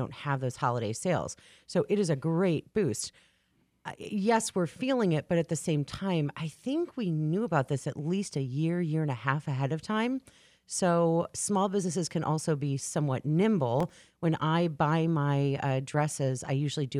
don't have those holiday sales. So it is a great boost yes, we're feeling it, but at the same time, I think we knew about this at least a year, year and a half ahead of time. So small businesses can also be somewhat nimble. When I buy my uh, dresses, I usually do